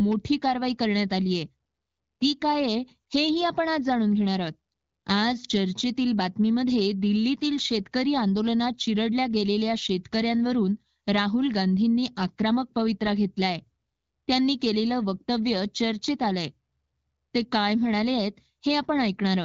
मोठी कारवाई करण्यात आली आहे ती काय आहे हेही आपण आज जाणून घेणार आहोत आज चर्चेतील बातमीमध्ये दिल्लीतील शेतकरी आंदोलनात चिरडल्या गेलेल्या शेतकऱ्यांवरून राहुल गांधींनी आक्रमक पवित्रा घेतलाय त्यांनी केलेलं वक्तव्य चर्चेत आलंय ते काय म्हणाले आहेत हे आपण ऐकणार आहोत